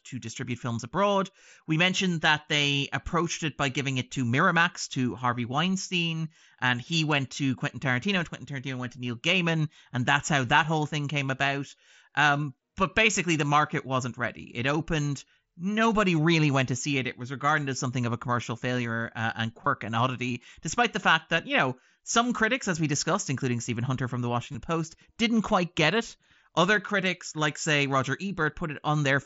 to distribute films abroad. We mentioned that they approached it by giving it to Miramax to Harvey Weinstein, and he went to Quentin Tarantino, and Quentin Tarantino went to Neil Gaiman, and that's how that whole thing came about. Um, but basically, the market wasn't ready. It opened. Nobody really went to see it. It was regarded as something of a commercial failure uh, and quirk and oddity, despite the fact that, you know, some critics, as we discussed, including Stephen Hunter from the Washington Post, didn't quite get it. Other critics, like, say, Roger Ebert, put it on their